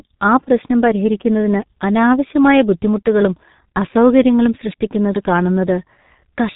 ആ പ്രശ്‌നം പരിഹരിക്കുന്നതിന് അനാവശ്യമായ ബുദ്ധിമുട്ടുകളും അസൗകര്യങ്ങളും സൃഷ്‌ടിക്കുന്നത് കാണുന്നത്